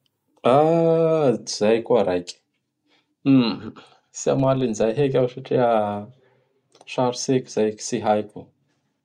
Dzay koa raiky! Tsy hamaly an'izay heky iaho satria sarotsy heky zay ka tsy haiko.